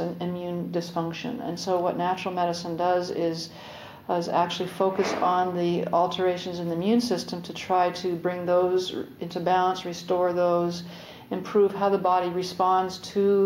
an immune dysfunction. And so what natural medicine does is is actually focus on the alterations in the immune system to try to bring those into balance, restore those, Improve how the body responds to